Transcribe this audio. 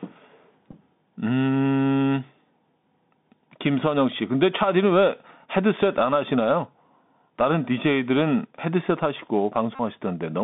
음, 김선영 씨. 근데 차디는 왜 헤드셋 안 하시나요? 다른 DJ들은 헤드셋 하시고 방송하시던데 너무